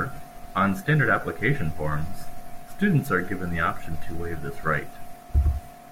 on standard application forms, students are given the option to waive this right.